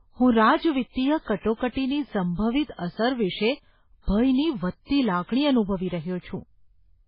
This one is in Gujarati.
હું રાજવિત્તીય કટોકટીની સંભવિત અસર વિશે ભયની વધતી લાગણી અનુભવી રહ્યો છું.